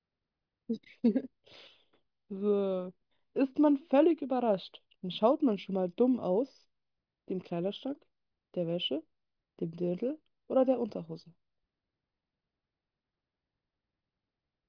So. Ist man völlig überrascht, dann schaut man schon mal dumm aus Dem Kleiderschrank, der Wäsche, dem Dirndl oder der Unterhose?